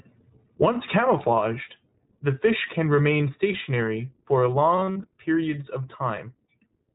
Once camouflaged, the fish can remain stationary for long periods of time.